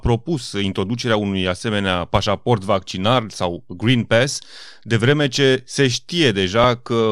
propus introducerea unui asemenea pașaport vaccinar sau Green Pass, de vreme ce se știe deja că